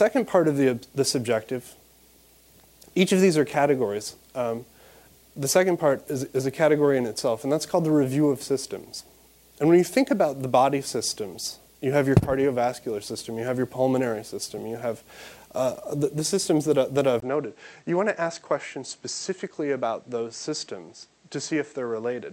second part of the, the subjective, each of these are categories. Um, the second part is, is a category in itself, and that's called the review of systems. And when you think about the body systems, you have your cardiovascular system, you have your pulmonary system, you have uh, the, the, systems that, I, that I've noted. You want to ask questions specifically about those systems to see if they're related.